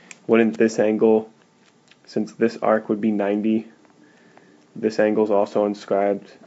wouldn't this angle, since this arc would be 90, this angle is also inscribed